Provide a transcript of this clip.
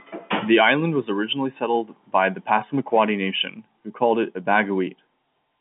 The island was originally settled by the Passamaquoddy Nation, who called it Ebaghuit.